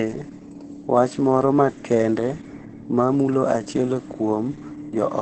wach moro makende ma mulo achiel kuom jo